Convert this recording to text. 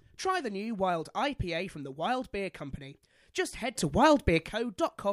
Try the new Wild IPA from the Wild Beer Company. Just head to wildbeerco.com